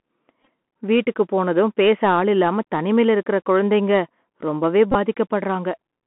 வீட்டுக்கு போனதும் பேச ஆளில்லாம தனிமைல இருக்குற குழந்தைங்க ரொம்பவே பாதிக்கப் படுறாங்க.